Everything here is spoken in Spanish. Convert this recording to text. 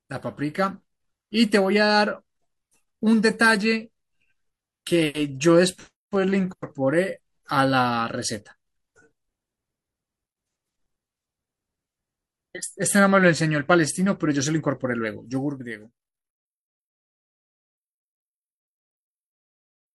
la paprika. Y te voy a dar un detalle que yo después le incorporé a la receta. Este este no me lo enseñó el palestino, pero yo se lo incorporé luego, yogur griego.